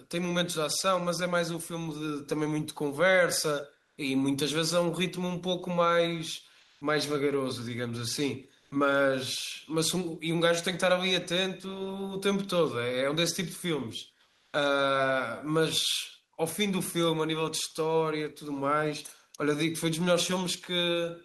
tem momentos de ação, mas é mais um filme de também muito conversa e muitas vezes é um ritmo um pouco mais, mais vagaroso, digamos assim. Mas, mas um, e um gajo tem que estar ali atento o tempo todo, é, é um desse tipo de filmes. Ah, mas ao fim do filme, a nível de história e tudo mais, olha, eu digo que foi dos melhores filmes que